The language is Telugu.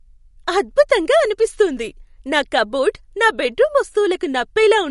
అద్భుతంగా అనిపిస్తుంది! నా కప్బోర్డ్ నా బెడ్రూమ్ వస్తువులకు నప్పేలా